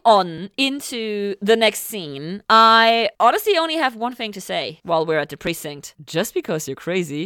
on into the next scene, I honestly only have one thing to say while we're at the precinct. Just because you're crazy